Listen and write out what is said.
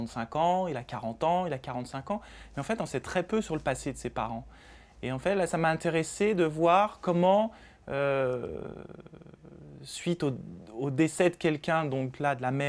35 ans, il a 40 ans, il a 45 ans. Mais en fait, on sait très peu sur le passé de ses parents. Et en fait, là, ça m'a intéressé de voir comment, euh, suite au au décès de quelqu'un, donc là, de la mère